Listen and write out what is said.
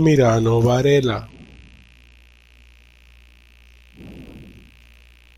Altamirano Varela.